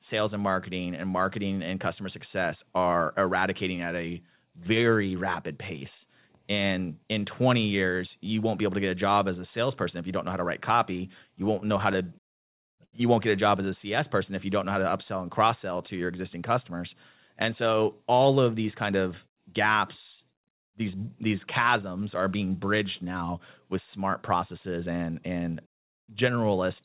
sales and marketing and marketing and customer success are eradicating at a very rapid pace. And in 20 years, you won't be able to get a job as a salesperson if you don't know how to write copy. You won't know how to you won't get a job as a CS person if you don't know how to upsell and cross sell to your existing customers. And so all of these kind of gaps, these these chasms are being bridged now with smart processes and and generalist